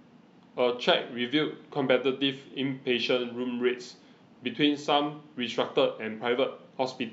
a check revealed competitive inpatient room rates between some restructured and Private Hospitals